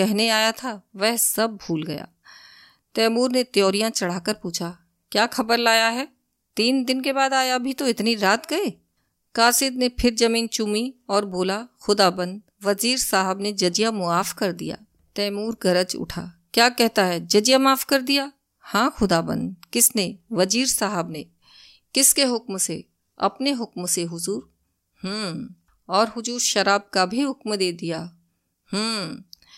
कहने आया था वह सब भूल गया तैमूर ने त्योरियां चढ़ाकर पूछा क्या खबर लाया है तीन दिन के बाद आया अभी तो इतनी रात गए कासिद ने फिर जमीन चूमी और बोला खुदाबंद वजीर साहब ने जजिया मुआफ़ कर दिया तैमूर गरज उठा क्या कहता है जजिया माफ़ कर दिया हाँ खुदाबंद किसने वजीर साहब ने किसके हुक्म से अपने हुक्म से हुजूर हम्म और हुजूर शराब का भी हुक्म दे दिया हम्म